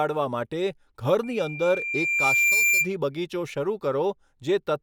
ઉગાડવા માટે, ઘરની અંદર એક કાષ્ઠૌષધિ બગીચો શરૂ કરો જે